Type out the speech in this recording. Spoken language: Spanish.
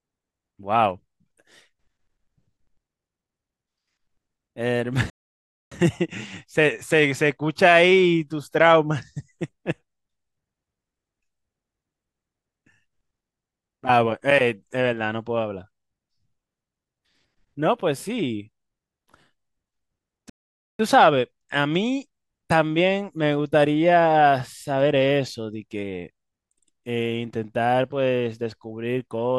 wow. se, se, se escucha ahí tus traumas. Ah, bueno, eh, de verdad, no puedo hablar. No, pues sí, tú sabes, a mí también me gustaría saber eso, de que eh, intentar pues descubrir